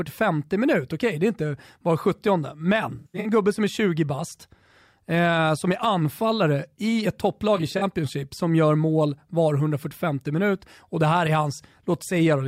145 minut. Okej, det är inte var 70 men det är en gubbe som är 20 bast eh, som är anfallare i ett topplag i Championship som gör mål var 145 minut och det här är hans, låt säga